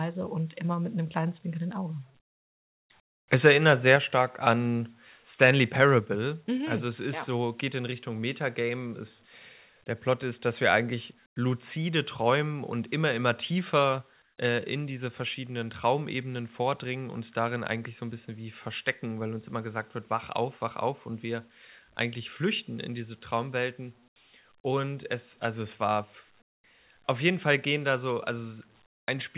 Weise und immer mit einem kleinen zwinkernden Auge. Es erinnert sehr stark an Stanley Parable. Mhm, also es ist ja. so, geht in Richtung Metagame. Es der Plot ist, dass wir eigentlich luzide träumen und immer, immer tiefer äh, in diese verschiedenen Traumebenen vordringen, uns darin eigentlich so ein bisschen wie verstecken, weil uns immer gesagt wird, wach auf, wach auf und wir eigentlich flüchten in diese Traumwelten. Und es, also es war auf jeden Fall gehen da so, also ein